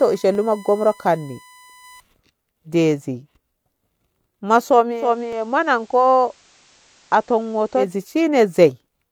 ishellu ma gobro kanni yoto shellu ma gobro kanni dezi maso min me nan ko atom wo'oto dezi shi ne zei